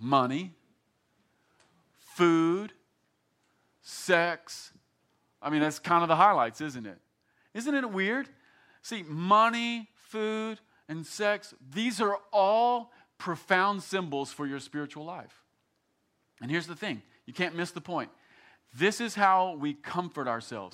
Money, food, sex. I mean, that's kind of the highlights, isn't it? Isn't it weird? See, money, food, and sex, these are all profound symbols for your spiritual life. And here's the thing you can't miss the point. This is how we comfort ourselves